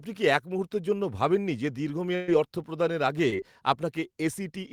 আপনি কি এক মুহূর্তের জন্যও ভাবেননি যে দীর্ঘমেয়াদী অর্থ প্রদানের আগে আপনাকে এসিটি